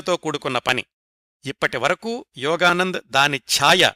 కూడుకున్న పని ఇప్పటి వరకు యోగానంద్ దాని ఛాయ